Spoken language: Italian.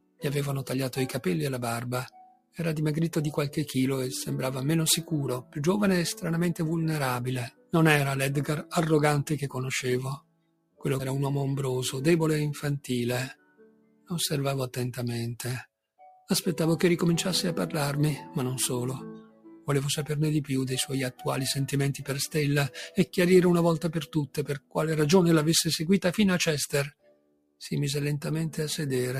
Gli avevano tagliato i capelli e la barba. Era dimagrito di qualche chilo e sembrava meno sicuro, più giovane e stranamente vulnerabile. Non era l'Edgar arrogante che conoscevo. Quello era un uomo ombroso, debole e infantile. Lo osservavo attentamente. Aspettavo che ricominciasse a parlarmi, ma non solo. Volevo saperne di più dei suoi attuali sentimenti per Stella e chiarire una volta per tutte per quale ragione l'avesse seguita fino a Chester. Si mise lentamente a sedere